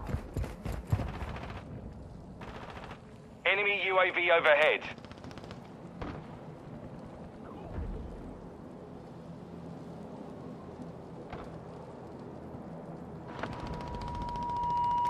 Enemy UAV overhead.